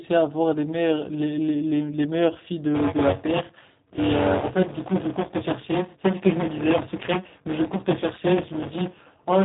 à avoir les meilleures, les, les, les, les meilleures filles de, de la Terre. Et euh, en fait, du coup, je cours te chercher. Ça, c'est ce que je me disais en secret, mais je cours te chercher et je me dis, oh